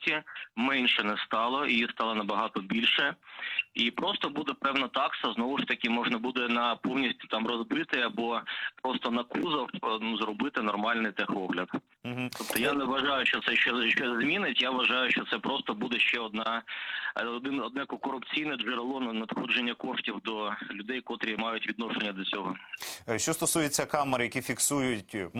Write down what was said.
менше не стало, її стало набагато більше, і просто буде певна такса. Знову ж таки, можна буде на повністю там розбити або просто на кузов е, ну, зробити нормальний техогляд. Угу. Тобто я не вважаю, що це ще, що змінить. Я вважаю, що це просто буде ще одна е, один одне корупційне джерело на надходження коштів до людей, котрі мають відношення до цього. Е, що стосується камер, які фіксують,